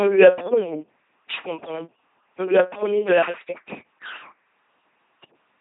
On lui a promis, tu comprends, on lui a promis de la respecter.